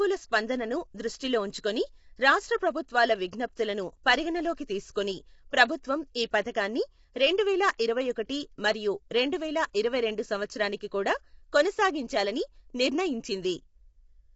స్పందనను దృష్టిలో ఉంచుకుని, రాష్ట్రప్రభుత్వాల విజ్ఞప్తులను పరిగణనలోకి తీసుకుని ప్రభుత్వం ఈ పథకాన్ని రెండువేల ఇరవైఒకటి మరియు రెండువేల ఇరవైరెండు సంవత్సరానికి కూడా కొనసాగించాలని నిర్ణయించింది.